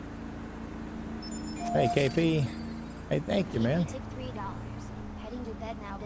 Hey, KP. Hey, thank you, man.